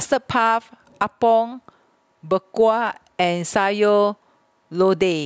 Custard Puff Apom Berkuah and Sayur Lodeh